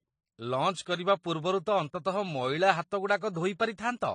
Launch କରିବା ପୂର୍ବରୁ ତ ଅନ୍ତତଃ ମଇଳା ହାତଗୁଡ଼ାକ ଧୋଇ ପାରିଥାନ୍ତ ।